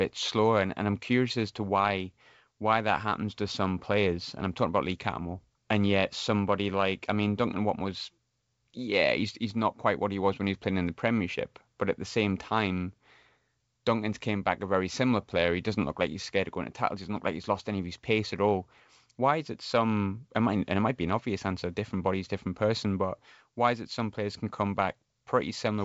bit slower. And, and I'm curious as to why why that happens to some players. And I'm talking about Lee Cattermole. And yet somebody like I mean Duncan Watt was yeah he's he's not quite what he was when he was playing in the Premiership. But at the same time Duncan's came back a very similar player. He doesn't look like he's scared of going to tackles. He doesn't look like he's lost any of his pace at all. Why is it some, and it might be an obvious answer, different bodies, different person, but why is it some players can come back pretty similar